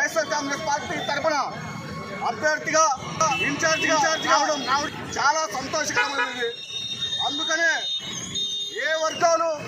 YSR Congress party తరఫున అభ్యర్థిగా ఇన్ఛార్జ్గా రావడం చాలా సంతోషకరమైనది అందుకనే ఏ వర్గాలు